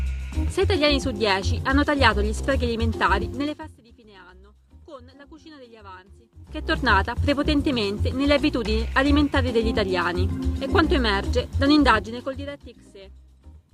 6 italiani su 10 hanno tagliato gli sprechi alimentari nelle feste di fine anno con la cucina degli avanzi, che è tornata prepotentemente nelle abitudini alimentari degli italiani. È quanto emerge da un'indagine col diretti XE.